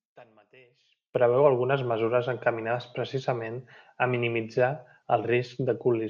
Tanmateix, preveu algunes mesures encaminades precisament a minimitzar el risc de